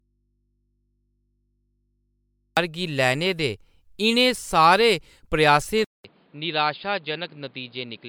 Star गी लैने दे इʼनें सारे प्रयासें दे निराशाजनक नतीजे निकले।